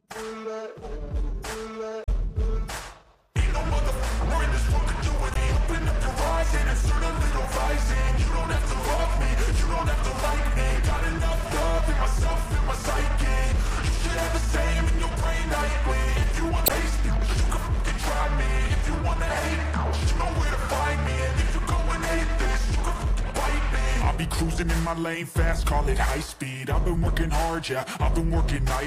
cruising in my lane fast, call it high speed I've been working hard, yeah, I've been working